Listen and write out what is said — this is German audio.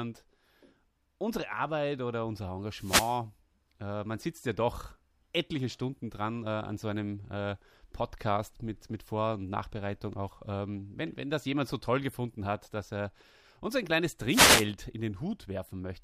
unsere Arbeit oder unser Engagement, äh, man sitzt ja doch etliche Stunden dran äh, an so einem äh, Podcast mit, mit Vor- und Nachbereitung auch. Ähm, wenn, wenn das jemand so toll gefunden hat, dass er uns ein kleines Trinkgeld in den Hut werfen möchte,